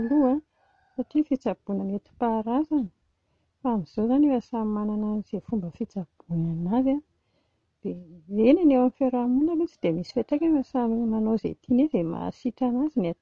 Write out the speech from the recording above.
taloha satria fitsaboana nentim-paharazana, fa amin'izao izany efa samy manana an'izay fomba fitsaboany an'azy a dia, eny e ny eo amin'ny fiaraha-monina aloha tsy dia misy fiantraikany fa samy manao izay tiany hoe izay mahasitrana azy no